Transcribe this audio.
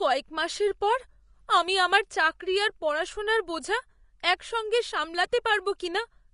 কয়েক মাসের পর আমি আমার চাকরি আর পড়াশোনার বোঝা একসঙ্গে সামলাতে পারবো কিনা